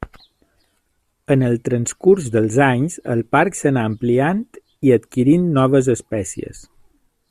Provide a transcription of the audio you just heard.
En el transcurs dels anys, el parc s'anà ampliant i adquirint noves espècies.